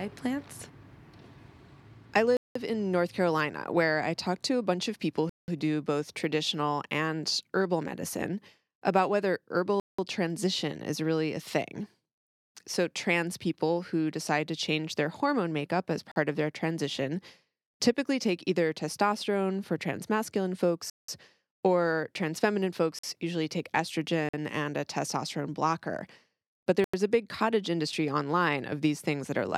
plants. I live in North Carolina, where I talk to a bunch of people who do both traditional and herbal medicine about whether herbal transition is really a thing. So, trans people who decide to change their hormone makeup as part of their transition typically take either testosterone for transmasculine folks or trans feminine folks usually take estrogen and a testosterone blocker. But there's a big cottage industry online of these things that are